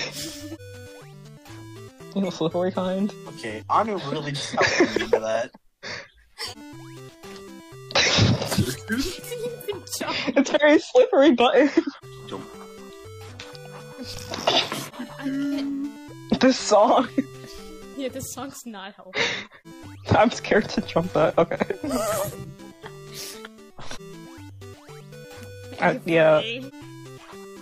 you slippery kind. Okay, Anu really just helped me for that. it's very slippery button. Jump. this song. Yeah, this song's not helping. I'm scared to jump that. Okay. uh, yeah.